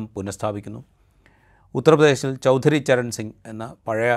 പുനഃസ്ഥാപിക്കുന്നു ഉത്തർപ്രദേശിൽ ചൗധരി ചരൺ സിംഗ് എന്ന പഴയ